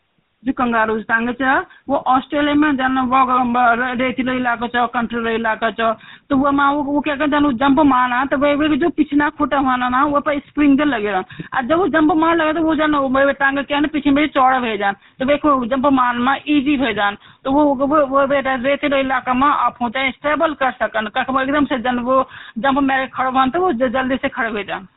हमारी संस्कृति मा सब्सिडी ज्यादा पसंदीदा पारम्परिक भोजन छन अरसा रोट आलू का गुटका भट्ट की चूरकानी फाणु कढ़ी चावल आदि